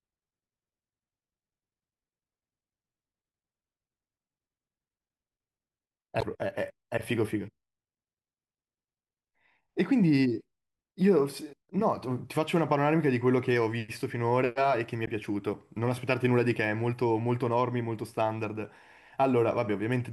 È, pro- è, è- è figo figo. E quindi io, se- no, t- ti faccio una panoramica di quello che ho visto finora e che mi è piaciuto. Non aspettarti nulla di che, è molto, molto normi, molto standard. Allora, vabbè, ovviamente